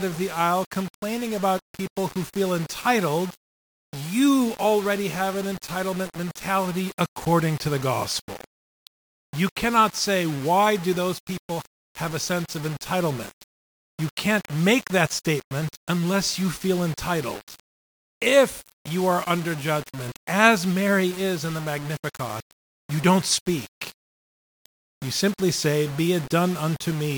of the aisle complaining about people who feel entitled, you already have an entitlement mentality according to the gospel. You cannot say, why do those people have a sense of entitlement? You can't make that statement unless you feel entitled if you are under judgment, as Mary is in the Magnificat, you don't speak. You simply say, Be it done unto me,